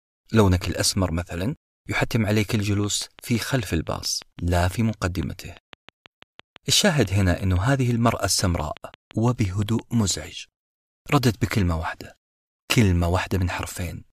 لونك الأسمر مثلا يحتم عليك الجلوس في خلف الباص لا في مقدمته الشاهد هنا أن هذه المرأة السمراء وبهدوء مزعج ردت بكلمة واحدة كلمة واحدة من حرفين